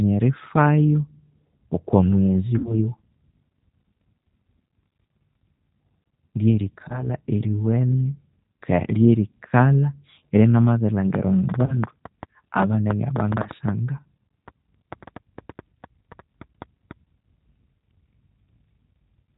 erifayo okwa mughenzi wiwe lhyerikalha eriwine kegeh ryerikalha eryanamabirilhangira omubandu abanene abangasanga.